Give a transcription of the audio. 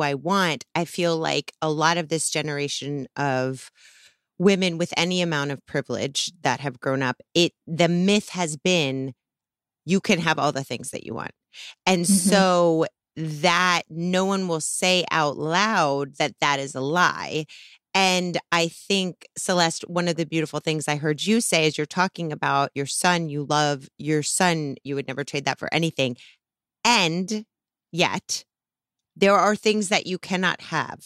I want, I feel like a lot of this generation of women with any amount of privilege that have grown up, it the myth has been you can have all the things that you want. And mm-hmm. so that no one will say out loud that that is a lie. And I think, Celeste, one of the beautiful things I heard you say is you're talking about your son you love, your son, you would never trade that for anything. And yet, there are things that you cannot have.